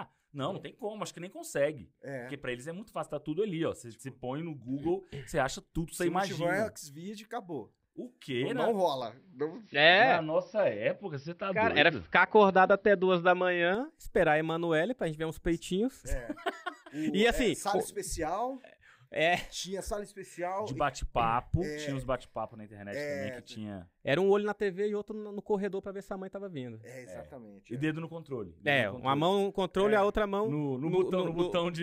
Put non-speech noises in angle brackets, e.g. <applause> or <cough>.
Não, não tem como, acho que nem consegue. Porque pra eles é muito fácil, tá tudo ali, ó. Você, põe no Google, você acha tudo, você imagina. Se tiver Xvid, acabou. O quê? Não, né? não rola. É. Na nossa época, você tá Cara, doido. Era ficar acordado até duas da manhã, esperar a Emanuele pra gente ver uns peitinhos. É. <laughs> O, e é, assim. É, sala o... especial. É. Tinha sala especial. De bate-papo. É. Tinha uns bate-papo na internet é. também que tinha. Era um olho na TV e outro no corredor para ver se a mãe tava vindo. É, exatamente. É. E é. dedo no controle. Dedo é, no controle. uma mão no controle e a outra mão. No, no, no botão, no, no botão de.